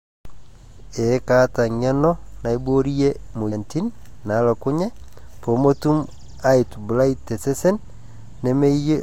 Ee kaata eng'eno naiborie imoyiaritin naalokunye peemetum aatubulai tosesen